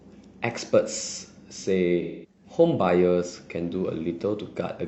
experts say home buyers can do a little to guard